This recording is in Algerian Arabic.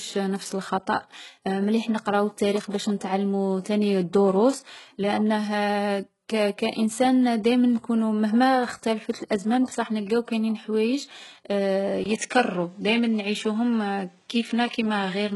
نفس الخطأ. مليح نقراو التاريخ باش نتعلمو تاني الدروس، لأنه كـ كانسان دايما نكونو مهما ختلفت الأزمان بصح نلقاو كاينين حوايج يتكررو، دايما نعيشوهم كيفنا كيما غيرنا